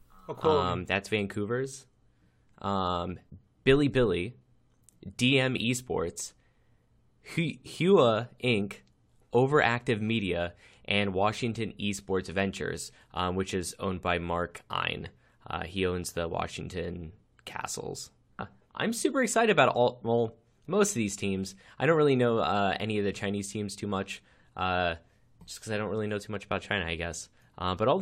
Aquilini. Um, that's Vancouver's. Um, Bilibili, DM Esports, Huya Inc., Overactive Media and Washington Esports Ventures, um, which is owned by Mark Ein. Uh, he owns the Washington Kastles. yeah, I'm super excited about all, well, most of these teams. I don't really know uh, any of the Chinese teams too much, uh, just because I don't really know too much about China, I guess. Uh, but all